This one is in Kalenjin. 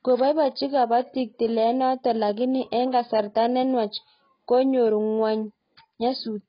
Kobobochi koboitiik tileenoto lakini eng kasarta ne nwach konyor ngwony nyasutiet